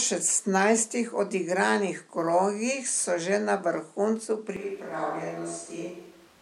šestnajstih odigranih krogih so že na vrhuncu pripravljenosti!